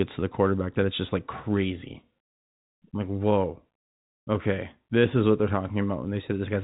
gets to the quarterback that it's just like crazy. I'm like, whoa. Okay. This is what they're talking about when they say this guy's